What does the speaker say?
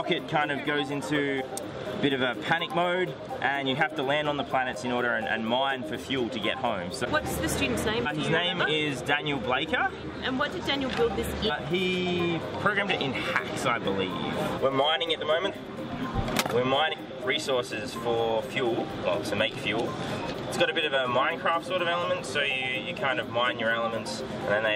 rocket kind of goes into a bit of a panic mode and you have to land on the planets in order and, and mine for fuel to get home. So What's the student's name? Uh, his name remember? is Daniel Blaker. And what did Daniel build this in? Uh, he programmed it in Haxe I believe. We're mining at the moment. We're mining resources for fuel, well, to make fuel. It's got a bit of a Minecraft sort of element, so you, you kind of mine your elements and then they